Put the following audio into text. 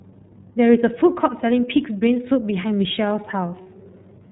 there is a food court selling pig's brain soup behind Mechelle's house